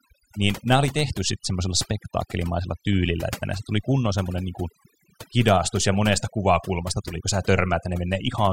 niin nämä oli tehty sitten semmoisella spektaakkelimaisella tyylillä, että näissä tuli kunnon semmoinen niin kuin hidastus ja monesta kuvakulmasta tuli, kun sä törmäät ja ne menee ihan